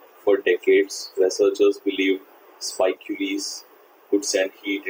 For decades, researchers believed spicules could send heat